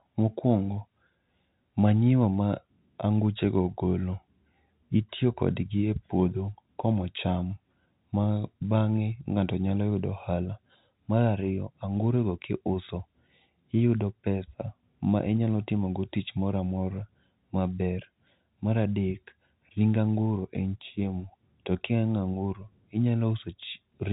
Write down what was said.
mokuongo manyiwa ma anguchego golo itiyokodgi e puodho komo cham, ma bang'e ngato nyalo yudo ohala. Marariyo, angurogo ki uso, iyudo pesa ma inyalo timogo tich moramora maber. Maradek, ring anguro en chiemo to kiyang'o anguro, inyalo uso